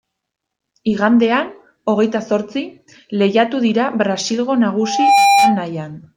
Igandean, hogeita zortzi, lehiatu dira Brasilgo nagusi izan nahian.